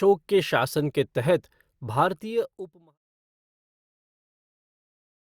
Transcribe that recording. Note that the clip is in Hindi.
अशोक के शासन के तहत भारतीय उपमहाद्वीप के उत्तर पश्चिम में एक